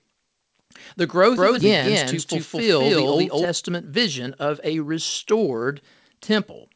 The growth of the begins to fulfill the Old Testament vision of a restored temple.